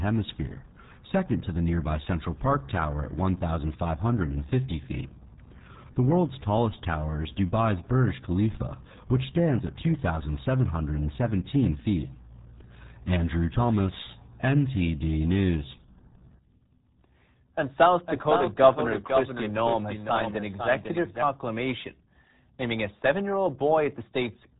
Hemisphere, second to the nearby Central Park Tower at 1,550 feet. The world's tallest tower is Dubai's Burj Khalifa, which stands at 2,717 feet. Andrew Thomas, NTD News. And South Dakota Governor Kristi Noem has signed an executive proclamation naming a seven year old boy at the state's